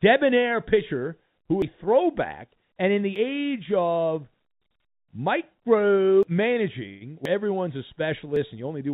debonair pitcher who a throwback. And in the age of micro managing, where everyone's a specialist and you only do